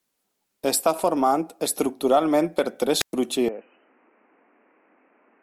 Està formant estructuralment per tres crugies.